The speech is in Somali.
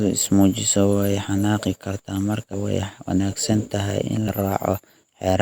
is muujiso, way xanaaqi kartaa; marka way wanaagsan tahay in raaco